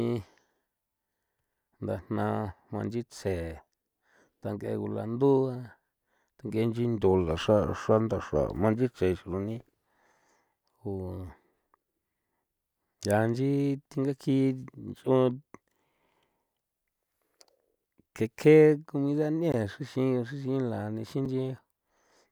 ndajna jma nchitse dank'e gulandua dank'e nchindula xra xrandaxra jma nchitse xrojni ku yaa nchi thingakji xro ngeke comidanee xra xra xrila nixin nch'i